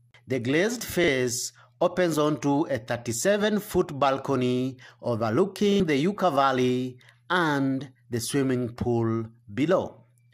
The glazed face opens onto a 37 foot balcony overlooking the Yucca Valley and the swimming pool below.